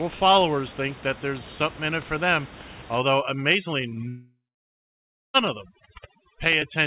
followers think that there's something in it for them, although amazingly none of them, pay attention